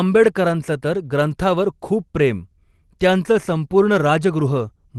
आंबेडकरांच तर ग्रंथावर खूप प्रेम, त्यांचं संपूर्ण 'राजगृह'